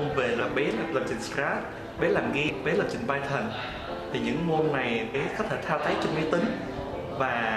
về lập là bé làm, làm trình Scratch, bé làm game, bé lập trình Python thì những môn này bé có thể thao tác trên máy tính và